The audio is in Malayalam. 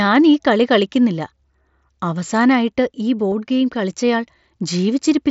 ഞാൻ ഈ കളി കളിക്കുന്നില്ല. അവസാനായിട്ട് ഈ ബോർഡ് ഗെയിം കളിച്ചയാൾ ജീവിച്ചിരിപ്പില്ല